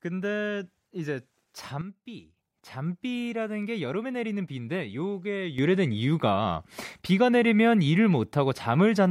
근데 이제 잠비 잠비라는 게 여름에 내리는 비인데 요게 유래된 이유가 비가 내리면 일을 못하고 잠을